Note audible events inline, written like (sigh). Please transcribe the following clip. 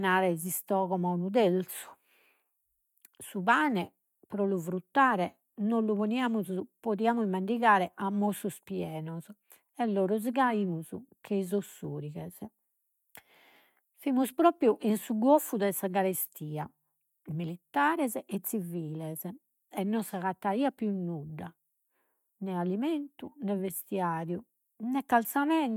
pienare s'istogomo a unu terzu. Su pane, pro lu fruttare, non lu (hesitation) podiamus mandigare a mossos pienos, e lu (unintelligible) chei sos sorighes. Fimus propriu in su goffu de sa carestia, militares e ziviles, e no s'agattaiat pius nudda, né alimentu, nè vestiariu, né carzamenta